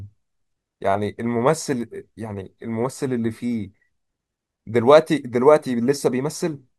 يعني الممثل يعني الممثل اللي فيه دلوقتي دلوقتي لسه بيمثل